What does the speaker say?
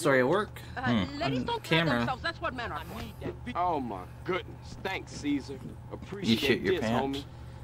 story at work. Uh, hmm. camera. Oh my goodness! Thanks, Cesar. Appreciate you shit your this, pants. Homie.